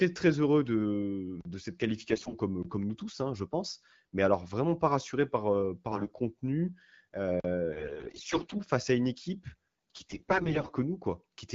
très heureux de, cette qualification comme, comme nous tous, hein, je pense. Mais alors vraiment pas rassuré par, euh, par le contenu, surtout face à une équipe qui était pas meilleure que nous, quoi, qui était